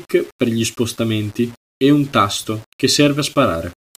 per gli spostamenti, e un tasto, che serve a sparare.